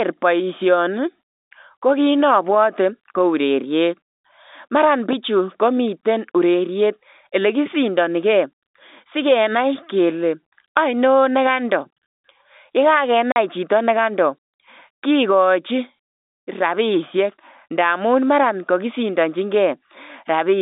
boisioni ko kiit nebwate ko ureriet maran bichuu komiteen ureriet ele kosindanikei sigenai kele ainon nekandoo ye kagenai chitoo ne kando kigachii rapisheek ndamuun maran kagisindajinkei